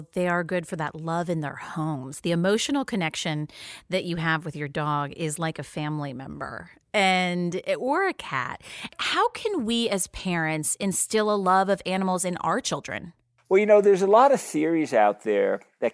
they are good for that love in their homes. The emotional connection that you have with your dog is like a family member and or a cat. How can we as parents instill a love of animals in our children? Well, you know, there's a lot of theories out there that